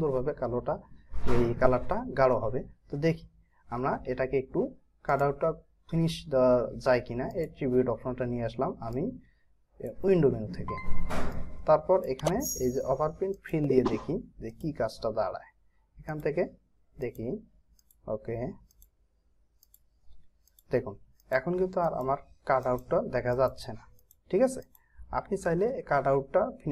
সুন্দরভাবে কালোটা এই কালারটা গাঢ় হবে তো দেখি আমরা এটাকে একটু কাট আউটটা ফিনিশ দেওয়া যায় কিনা ট্রিবিউট অপশনটা নিয়ে আসলাম আমি উইন্ডো মেনু থেকে তারপর এখানে এই যে ওভারপ্রিন্ট ফিল দিয়ে দেখি যে কি কাজটা দাঁড়ায় এখান থেকে দেখি ওকে দেখুন এখন কিন্তু আর আমার কাট আউটটা দেখা যাচ্ছে না ঠিক আছে আপনি চাইলে কাট আউটটা ফিনিশ